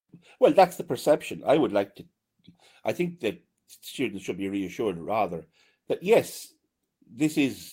Well, that's the perception. I would like to. I think that students should be reassured, rather, that yes, this is